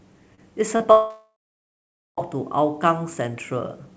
it's about walk to Hougang Central